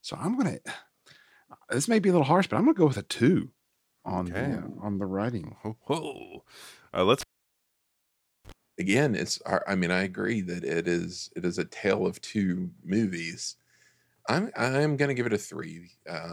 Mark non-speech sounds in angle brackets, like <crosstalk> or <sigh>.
So I'm going <sighs> to, this may be a little harsh, but I'm going to go with a two on, okay. the, uh, on the writing. Whoa. Uh, let's Again, it's, I mean, I agree that it is, it is a tale of two movies. I'm, I'm going to give it a three. Um,